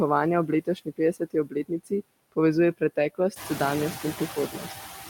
oblikovanja ob letošnji petdeseti obletnici povezuje preteklost, sedanjost in prihodnost.